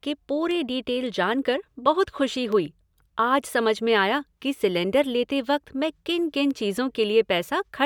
के पूरे डीटेल जानकर बहुत खुशी हुई। आज समझ में आया कि सिलेंडर लेते वक्त मैं किन किन चीजों के लिए पैसा